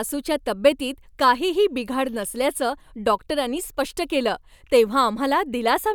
सासूच्या तब्येतीत काहीही बिघाड नसल्याचं डॉक्टरांनी स्पष्ट केलं तेव्हा आम्हाला दिलासा